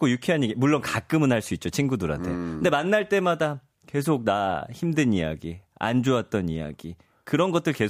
유쾌한 얘기 물론 가끔은 할 수 있죠 친구들한테. 음. 근데 만날 때마다 계속 나 힘든 이야기, 안 좋았던 이야기 그런 것들